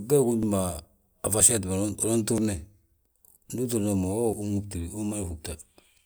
gee gi untúm a fwaset ma, unan túrne, ndu utúrne mo wee wi umada húbtile.